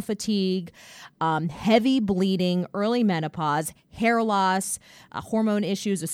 fatigue, um, heavy bleeding, early menopause, hair loss, uh, hormone issues